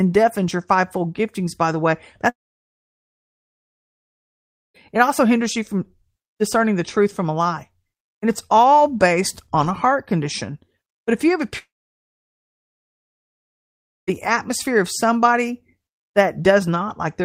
and deafens your fivefold giftings, by the way. That's it also hinders you from discerning the truth from a lie. And it's all based on a heart condition. But if you have a pure the atmosphere of somebody that does not, like they're